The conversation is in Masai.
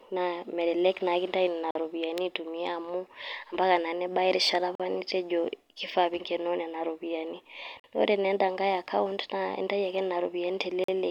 naa melelek naa intayu aitumia nena ropiyini amu mpaka naa nebaiki erishata apa nitejo kifaa pee inkenoo nena ropiyiani. Ore sii en`da nkae account, naa intayu ake ropiyiani te leleki